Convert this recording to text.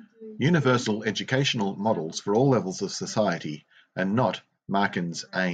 Universal educational models for all levels of society are not Makin's aim.